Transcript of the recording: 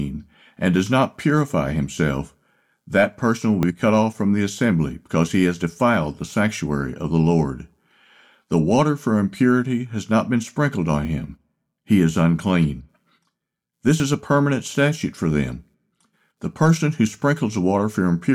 and does not purify himself, that person will be cut off from the assembly because he has defiled the sanctuary of the Lord. The water for impurity has not been sprinkled on him. He is unclean. This is a permanent statute for them. The person who sprinkles the water for